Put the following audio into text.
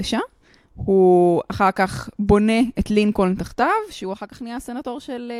הוא אחר כך בונה את לינקולן תחתיו, שהוא אחר כך נהיה סנטור של אה,